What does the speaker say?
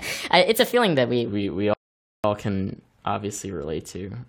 I, it's a feeling that we we we all can obviously relate to.